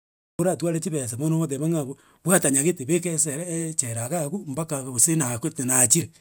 oratware chibesa bono ogoteba ng'a bwo bwata nyagete beka esere eechera iga abwo mpaka gose nagote nachire,